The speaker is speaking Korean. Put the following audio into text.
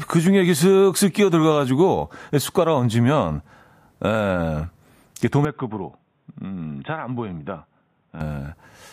그, 중에 이렇게 쓱쓱 끼어들어가가지고, 숟가락 얹으면, 에, 예, 도매급으로, 음, 잘 안 보입니다. 에,